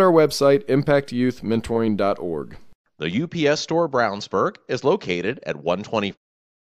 our website, impactyouthmentoring.org. The UPS store Brownsburg is located at 124 East